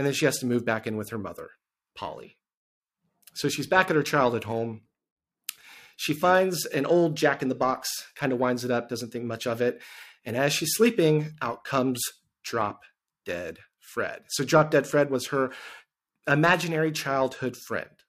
And then she has to move back in with her mother, Polly. So she's back at her childhood home. She finds an old jack in the box, kind of winds it up, doesn't think much of it. And as she's sleeping, out comes Drop Dead Fred. So Drop Dead Fred was her imaginary childhood friend,